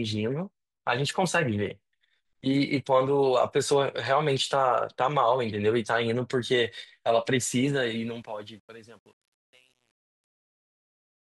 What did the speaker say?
fingindo, a gente consegue ver. E, e quando a pessoa realmente tá, tá mal, entendeu? E tá indo porque ela precisa e não pode. Por exemplo, tem empresa que se você